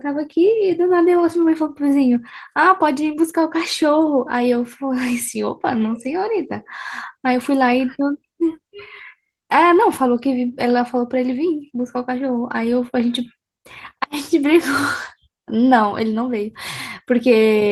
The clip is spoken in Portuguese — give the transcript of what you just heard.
tava aqui e do nada eu ouço minha mãe falando pro vizinho: Ah, pode vir buscar o cachorro. Aí eu falei assim: opa, não, senhorita. Aí eu fui lá e. do- Ah, não, falou que vi- ela falou pra ele vir buscar o cachorro. Aí eu, a gente, a gente brigou. Não, ele não veio. Porque